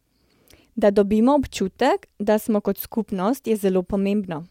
Da dobimo občutek, da smo kot skupnost, je zelo pomembno.